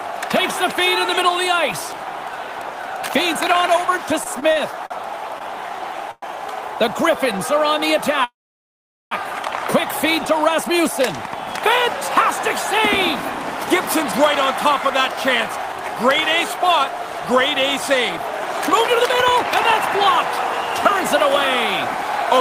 Takes the feed in the middle of the ice. Feeds it on over to Smith. The Griffins are on the attack. Quick feed to Rasmussen. Fantastic save! Gibson's right on top of that chance. Grade A spot, grade A save. Moved into the middle, and that's blocked. Turns it away. Oh,